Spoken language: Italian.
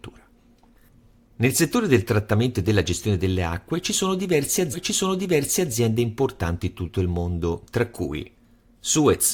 Nel settore del trattamento e della gestione delle acque ci sono diverse aziende importanti in tutto il mondo, tra cui Suez,